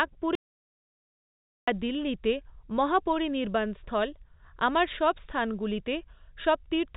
নাগপুরে দিল্লিতে মহাপরিনির্বাণ স্থল, আমার সব স্থানগুলিতে, সব